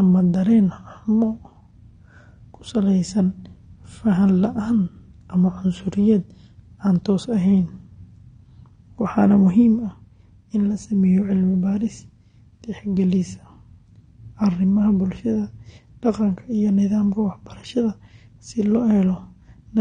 ama dareen xumo ku saleysan faham la’aan ama cunsuriyad aan toos ahayn, waxaana muhiim ah in la sameeyo cilmi-baaris tixgelisa arrimaha bulshada, dhaqanka, iyo nidaamka waxbarashada si loo helo